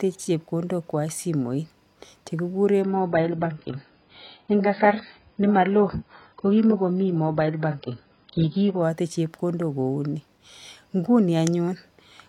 chepkondokwai eng simoit chekikure mobile banking, eng kasar ne maloo ko kimokomi mobile banking kikiipoti chepkondok kou ni, nguni anyun